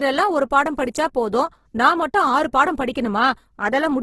எல்லாம் ஒரு பாடம் படிச்சா போதும், நான் மட்டும் ஆறு பாடம் படிக்கணுமா? அதெல்லாம்